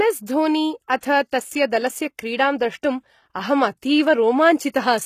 एम्.एस्.धोनी अथ तस्य दलस्य क्रीडां द्रष्टुम् अहम् अतीव रोमाञ्चितः